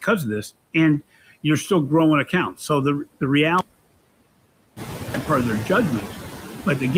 because of this. And you're still growing accounts, so the the reality that part of their judgment. But again,